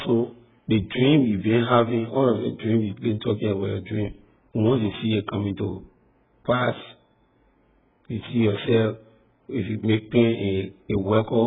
also ley dream you been having all of your dream you been talking about your dream once you see it coming to pass you see yourself if you make plan and a work up